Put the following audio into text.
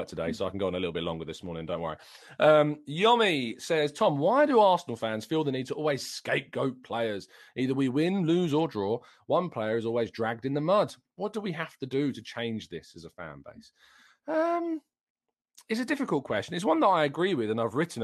today, mm. so I can go on a little bit longer this morning. Don't worry. Um, Yomi says, Tom, why do Arsenal fans feel the need to always scapegoat players? Either we win, lose, or draw, one player is always dragged in the mud. What do we have to do to change this as a fan base? Um, it's a difficult question. It's one that I agree with, and I've written